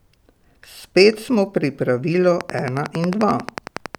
Spet smo pri pravilu ena in dva.